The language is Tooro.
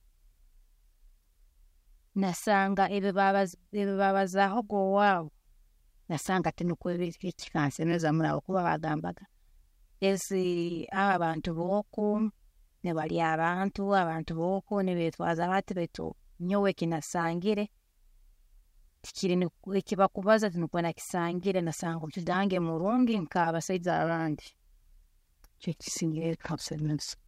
nasanga ebi baabaza ebibaabazaahoga owaabu, nasanga tinikwe biri biti, eki kikansemeza muno habwokuba baagambaga ensi, abo abantu boku, nibarya abantu, abo abantu boku nibeetwaaza bati baitu nyowe ekinasangire, tikiri nikyo, eki bakubaza tinikyo nasangire nkasanga omusaija wange murungi nk'abasaija nk'abandi, nikyo kisingireyo kikansemeza.